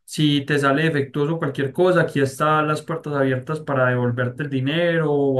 si te sale defectuoso cualquier cosa, aquí están las puertas abiertas para devolverte el dinero o